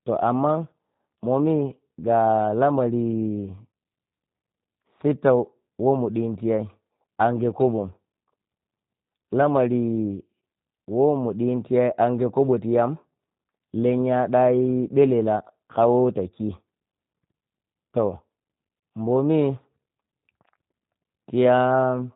toh amman momi ga lamari sittau who mun ɗhitiyay ange kobon lamari who munɗti hyay ange kobo tiyan, lenya ɗhayi ɓelela ka whotakti to bomi tiya